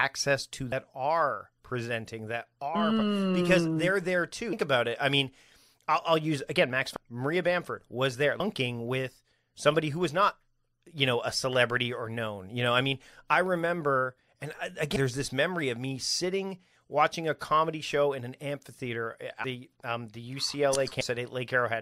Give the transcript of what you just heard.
access to that are presenting that are mm. because hmm. they're there too. think about it. I mean, I'll, I'll use again Max Maria Bamford was there. bunking with somebody who was not, you know, a celebrity or known. You know, I mean, I remember, and uh, again, there's this memory of me sitting watching a comedy show in an amphitheater eh, up the um, the UCLA campus at Lake Arrowhead,